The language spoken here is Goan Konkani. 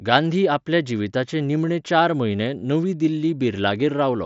गांधी आपल्या जिविताचे निमणे चार म्हयने नवी दिल्ली बिर्लागेर रावलो.